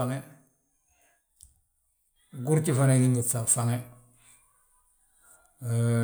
faŋe, gurji fana gí ngi faŋe,